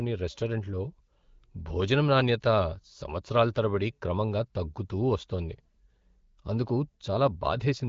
రెస్టారెంట్లో భోజనం నాణ్యత సంవత్సరాల తరబడి క్రమంగా తగ్గుతూ వొస్తోంది. అందుకు చాలా బాధేసింది